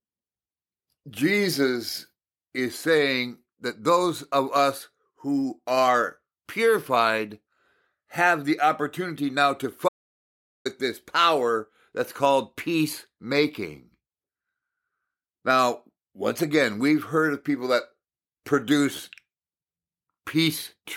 Jesus is saying that those of us who are purified, have the opportunity now to with this power that's called peacemaking. Now, once again, we've heard of people that produce peace